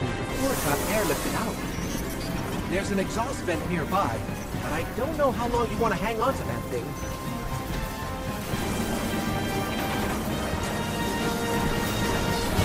before it got airlifted out. There's an exhaust vent nearby, but I don't know how long you want to hang on to that thing.